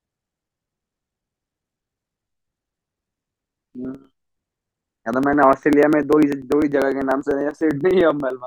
हम्म, या तो मैंने ऑस्ट्रेलिया में दो ही दो ही जगह के नाम सुने हैं, सिडनी या मेलबर्न